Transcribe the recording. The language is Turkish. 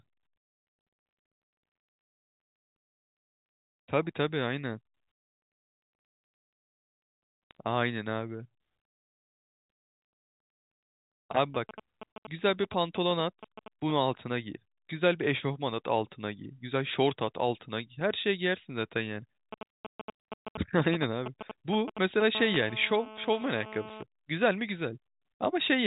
Tabii tabii aynen. Aynen abi. Abi bak. Güzel bir pantolon at. Bunu altına giy. Güzel bir eşofman at altına giy. Güzel şort at altına giy. Her şeyi giyersin zaten yani. Aynen abi. Bu mesela şey yani şov, şovman ayakkabısı. Güzel mi güzel. Ama şey